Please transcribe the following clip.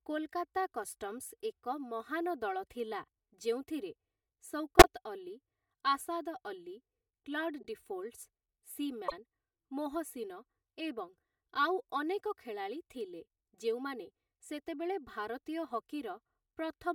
Kolkata customs ଏକ ମହାନ ଦଳ ଥିଲା, ଯେଉଁଥିରେ Shaukat Ali, Asad Ali, Claude Deefholts, Seaman, Mohsin, ଏବଂ ଆଉ ଅନେକ ଖେଳାଳି ଥିଲେ, ଯେଉଁମାନେ ସେତେବେଳେ ଭାରତୀୟ ହକିର ପ୍ରଥମ